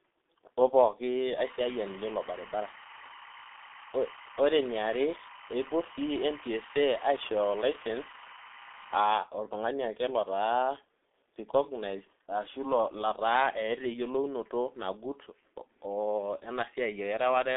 pooki aisiyiani lilo baribara, koree ene iare kepuo sii NTSA aishoyoo license ahh oltungani akee lootaa recognized arashoo loota keata eyioluonoto enasiaia erewata